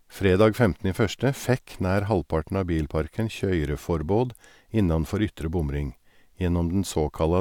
Fredag 15.1 fekk nær halvparten av bilparken køyreforbod innanfor ytre bomring, gjennom den såkalla